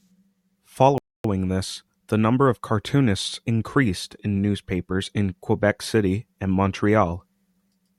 Following this, the number of cartoonists increased in newspapers in Quebec City and Montreal.